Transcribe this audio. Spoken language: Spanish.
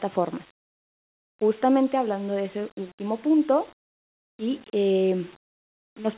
plataformas. Justamente hablando de ese último punto, sí, eh, nos